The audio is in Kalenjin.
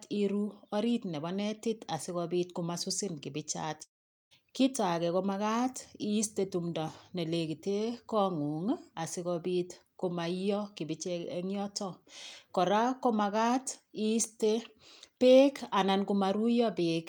iru orit nebo netit asikopit komasusin kipichat kito age komakat iiste tumdo nelekite kong'ung asikopit komaiyo kibichek eng yoto kora komakat iiste beek anan komaruiyo beek